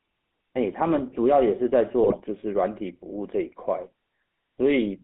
哎，他们主要也是在做就是软体服务这一块，所以